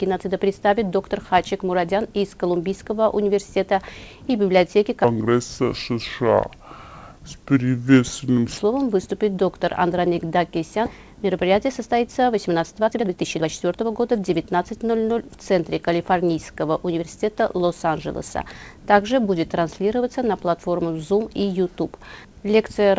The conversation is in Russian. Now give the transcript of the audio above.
геноцида представит доктор Хачик Мурадян из Колумбийского университета и библиотеки Конгресса США. С приветственным словом выступит доктор Андроник Дакисян Мероприятие состоится 18 октября 2024 года в 19.00 в Центре Калифорнийского университета Лос-Анджелеса. Также будет транслироваться на платформу Zoom и YouTube. Лекция